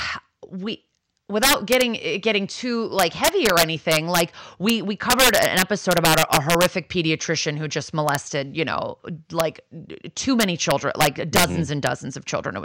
we without getting eh, getting too like heavy or anything like we we covered an episode about a, a, horrific pediatrician who just molested you know like too many children like mm-hmm. dozens mm-hmm. and dozens of children it was